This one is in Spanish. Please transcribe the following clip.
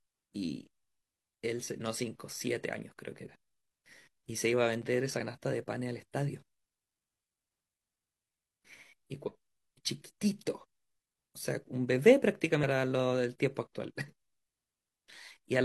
Y él, se- no cinco, siete años creo que era. Y se iba a vender esa canasta de panes al estadio. Y cu- chiquitito, o sea, un bebé prácticamente para lo del tiempo actual. Y a